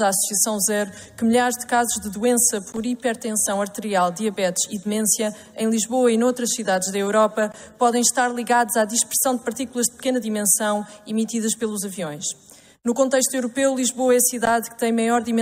a Associação Zero, que milhares de casos de doença por hipertensão arterial, diabetes e demência em Lisboa e noutras cidades da Europa podem estar ligados à dispersão de partículas de pequena dimensão emitidas pelos aviões. No contexto europeu, Lisboa é a cidade que tem maior